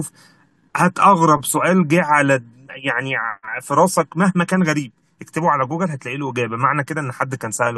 هات اغرب سؤال جه على يعني ع- في راسك مهما كان غريب اكتبه على جوجل هتلاقي له اجابه معنى كده ان حد كان سأله